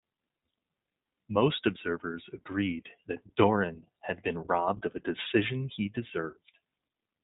Most observers agreed that Dorin had been robbed of a decision he deserved.